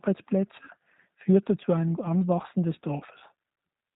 Arbeitsplätze führte zu einem Anwachsen des Dorfes.